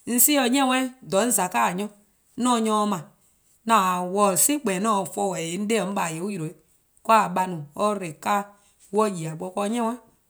'on 'si 'o 'ni worn 'i-dih, :dha 'on :za nyor :eh, 'on se nyor 'ble, 'on taa-dih 'si :kpeheh: 'on 'ye-a :forn :wehbeheh:, :yee' 'on 'de-: 'on :baa-: 'ye on yi de, :kaa :a :baa' no or dbo 'kaa: or yi-a :gwie: 'i 'de 'ni worn 'i